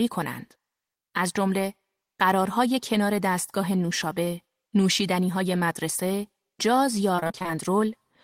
کنند. از جمله قرارهای کنار دستگاه نوشابه، نوشیدنی های مدرسه، جاز یا راکندرول،